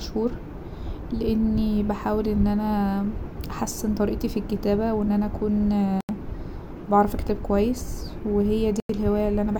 مشهور لأني بحاول ان انا احسن طريقتي في الكتابة وان انا اكون بعرف اكتب كويس وهي دي الهواية اللي انا